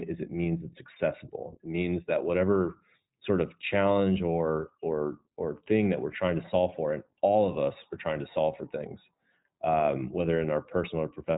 is it means it's accessible. It means that whatever sort of challenge or or or thing that we're trying to solve for, and all of us are trying to solve for things, um, whether in our personal or professional